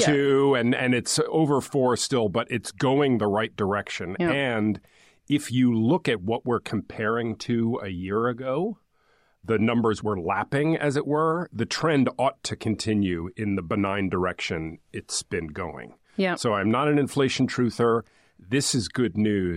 2 and and it's over 4 still, but it's going the right direction. Yeah. And if you look at what we're comparing to a year ago, the numbers were lapping, as it were, the trend ought to continue in the benign direction it's been going. Yeah. So I'm not an inflation truther. This is good news.